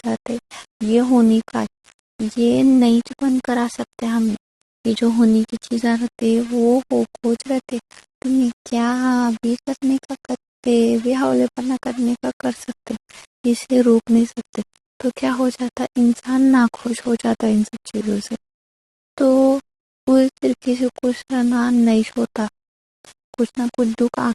جاتے۔ یہ ہونی کائیں، یہ نئی جبراً کرا سکتے ہم۔ یہ جو ہونی کی چیزیں رہتی، وہ ہو کے رہتی۔ تم کیا بھی کرنے کا کرو، بولے پر نہ کرنے کا کرے بھی، اسے روک نہیں سکتے۔ تو کیا ہو جاتا؟ انسان نا خوش ہو جاتا ان سب چیزوں سے۔ تو پورے طریقے سے خوش رہنا نہیں ہوتا۔ کچھ نہ کچھ دکھ